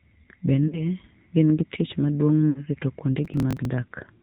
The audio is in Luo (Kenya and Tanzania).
Bende, gin gi tich maduong' rito kuondegi mag dak.